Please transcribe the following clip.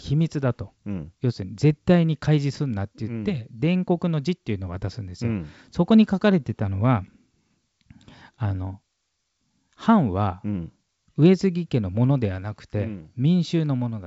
秘密だと、うん、要するに絶対に開示すんなって言って、うん、伝国の字っていうのを渡すんですよ、うん、そこに書かれてたのはあの藩は上杉家のものではなくて、民衆のものだ